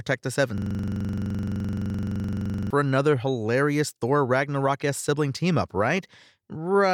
protect the Seven for another hilarious Thor Ragnarok esque sibling team up, right?